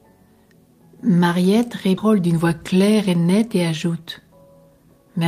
Mariette répète paroles d'une voix claire et nette et ajoute ⁇